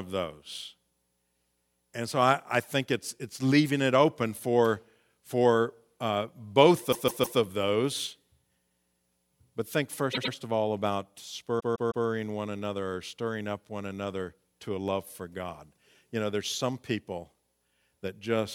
of those. And so I, I think it's, it's leaving it open for, for uh, both of those. But think first of all about spurring one another or stirring up one another to a love for God. You know, there's some people that just